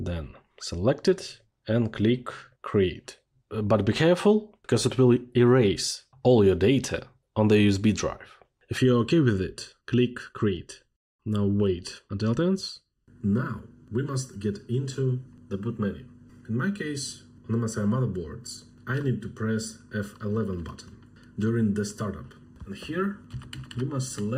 then select it and click create. Uh, but be careful, because it will erase all your data on the USB drive. If you're okay with it, click create. Now wait until it ends. Now we must get into the boot menu. In my case, on MSI motherboards, I need to press F11 button during the startup. And here you must